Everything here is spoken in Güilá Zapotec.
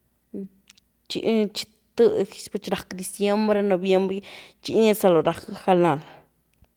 txi ni txi tëedy, txi rack diciembre, noviembre gy txi nii rzalóh rack galnald.